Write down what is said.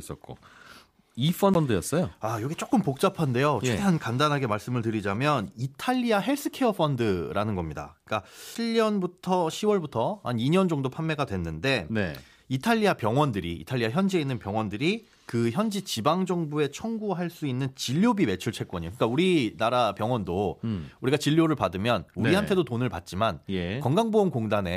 있었고 이 펀드가 펀드였어요? 아, 이게 조금 복잡한데요. 예. 최대한 예. 간단하게 말씀을 드리자면 이탈리아 헬스케어 펀드라는 겁니다. 그러니까 2017년부터 어, 10월부터 한 2년 정도 판매가 됐는데 네. 이탈리아 병원들이 이탈리아 현지에 있는 병원들이 그 현지 지방 정부에 청구할 수 있는 진료비 매출 채권이에요. 그러니까 우리나라 병원도 음. 우리가 진료를 받으면 우리한테도 네. 돈을 받지만 예. 건강보험공단에